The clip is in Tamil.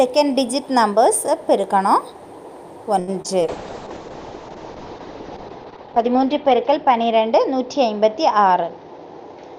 செகண்ட் டிஜிட் நம்பர்ஸை பெருக்கணும் ஒன்று பதிமூன்று பெருக்கல் பன்னிரெண்டு நூற்றி ஐம்பத்தி ஆறு